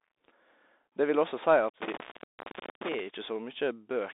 Det vil også si at ikke så mye bøker.